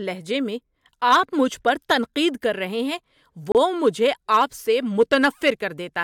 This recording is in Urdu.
لہجے میں آپ مجھ پر تنقید کر رہے ہیں وہ مجھے آپ سے متنفر کر دیتا